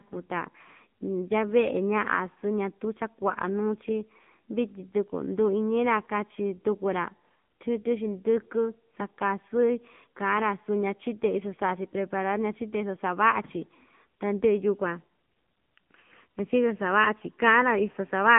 naku ta ndya ve'e ña asɨɨn ñatu cha kua'a nuu‑chi vityin tuku nduu iñi‑ra kachi tuku‑ra chɨtɨ xindɨkɨ sakasɨɨ ka'an‑ra su ñachite iso sa'a‑chi preparar ñachite iso sava'a‑chi ta ndɨ'ɨ yukuan ñachite sava'a‑chi ka'an‑ra iso sava'a‑chi